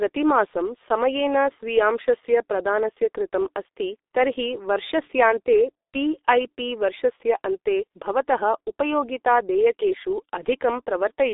प्रतिमासं समयेन स्वीयांशस्य प्रदानस्य कृतम् अस्ति तर्हि वर्षस्यान्ते पी.ऐ.पी वर्षस्य अन्ते भवतः उपयोगितादेयकेषु अधिकं प्रवर्तयिष्यति।